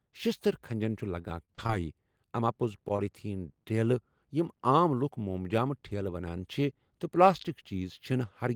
شِشتٕر کھَنجَن چھُ لَگان کھَے اَماپوٚز پالتھیٖن ٹھیلہٕ یِم عام لُکھ مومجام ٹھیلہٕ وَنان چھِ تہٕ پٕلاسٹِک چیٖز چھِنہٕ